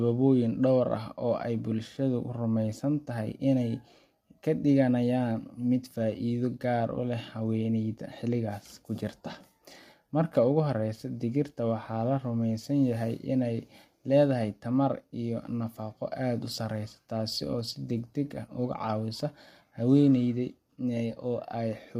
sababoyin dhowr ah oo ay bulshadu rumaysan tahay inay ka dhigayaan mid faa’iido gaar ah u leh haweeneyda xilligaas ku jirta. Marka ugu horreysa, digirtan waxaa la rumeysan yahay inay leedahay tamar iyo nafaqo aad u sarreeya, taasoo si degdeg ah uga caawisa haweeneyda